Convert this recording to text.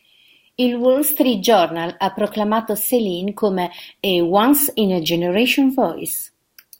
Il Wall Street Journal ha proclamato Céline come "a once in a generation voice".